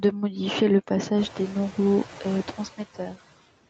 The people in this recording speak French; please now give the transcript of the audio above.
de modifier le passage des neurotransmetteurs.